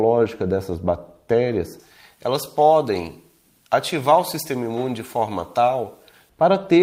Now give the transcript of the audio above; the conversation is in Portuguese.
biológica dessas bactérias, elas podem ativar o sistema imune de forma tal para ter